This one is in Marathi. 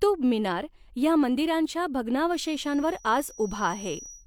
कुतुब मिनार ह्या मंदिरांच्या भग्नावशेषांवर आज ऊभा आहे